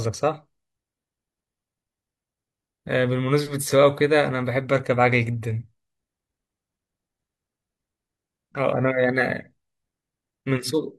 قصدك صح آه، بالمناسبه السواقه وكده انا بحب اركب عجل جدا اه انا يعني من صغر